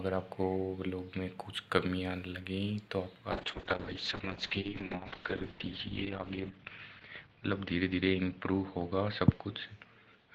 अगर आपको ब्लॉग में कुछ कमियाँ लगें तो आपका छोटा भाई समझ के माफ़ कर दीजिए आगे मतलब धीरे धीरे इम्प्रूव होगा सब कुछ